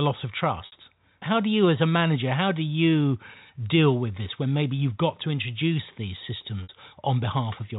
loss of trust. How do you, as a manager, how do you deal with this when maybe you've got to introduce these systems on behalf of